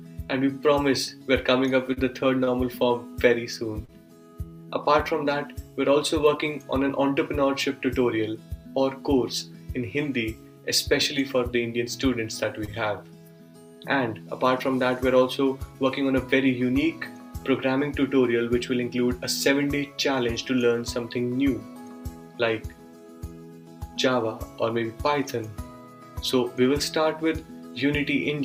and we promise we're coming up with the third normal form very soon. Apart from that, we're also working on an entrepreneurship tutorial or course in Hindi, especially for the Indian students that we have. And apart from that, we're also working on a very unique programming tutorial which will include a 7 day challenge to learn something new like Java or maybe Python. So we will start with Unity